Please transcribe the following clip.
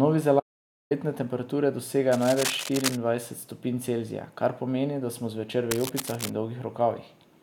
Novi Zelandiji poletne temperature dosegajo največ štiriindvajset stopinj Celzija, kar pomeni, da smo zvečer v jopicah in dolgih rokavih.